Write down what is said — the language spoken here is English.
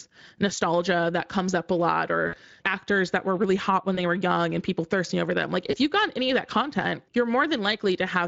nostalgia that comes up a lot, or actors that were really hot when they were young and people thirsting over them. Like if you've gotten any of that content, you're more than likely to have